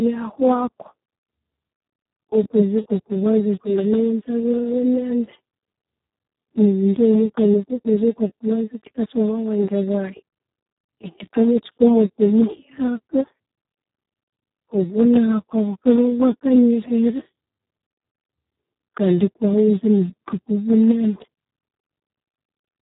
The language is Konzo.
eriyahwaku. Okwezi okwokubanza kwangana ghunza biro bineene. Neryu ingye wamakania okwa kwezi kwokubanza echikassa omwa bwenge bwaghi, indi twamatsuka omwaka muhyaka, obunakwa bukalwa bwakanyirira, kandi ibwaghunza no'obuthuku bunene.